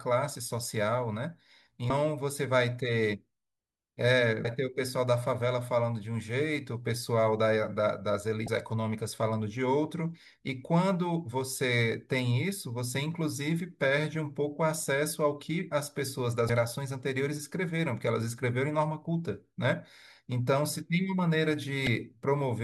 classe social, né? Então, você vai ter é, vai ter o pessoal da favela falando de um jeito, o pessoal da- da- das elites econômicas falando de outro, e quando você tem isso, você inclusive perde um pouco o acesso ao que as pessoas das gerações anteriores escreveram, porque elas escreveram em norma culta, né? Então, se tem uma maneira de promover